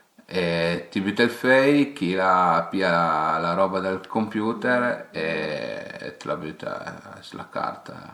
e ti büte ël föi e chila a pìa la roba dal computer e a t'la büta s'la carta